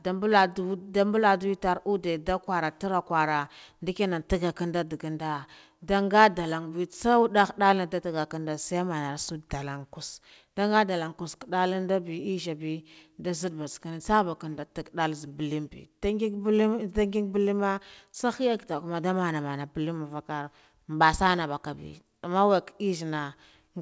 nda baladu nda bala du yutar uddde nda kwara tarra kwara ndikuna tagga ndu gunda nda nga dallan with tsau wedahe dane nda tagal kandu sai manaha dallan kas, nda nga dalan kuskudananbe dalanbe izebe nda nzidda basaka ntsabakanda, dalbe nzidde mbuleme be mbalama tsahaya nda mana mana nvakar mbasana mbakabe, amma wak izenna